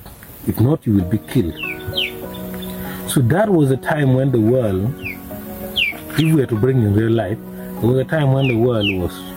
If not, you will be killed. So that was a time when the world, if we were to bring in real life, it was a time when the world was